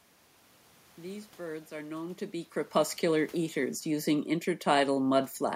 These birds are known to be crepuscular eaters, using intertidal mudflats.